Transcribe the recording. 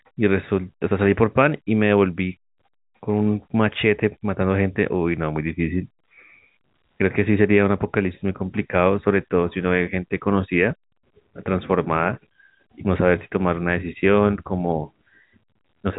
y resulta, o sea, salí por pan y me devolví con un machete matando gente, uy, no, muy difícil. Creo que sí sería un apocalipsis muy complicado, sobre todo si uno ve gente conocida. transformada y no saber si tomar una decisión, como no sé